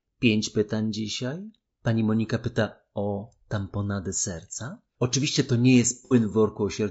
Pięć pytań dzisiaj. Pani Monika pyta o tamponadę serca. Oczywiście to nie jest płyn w worku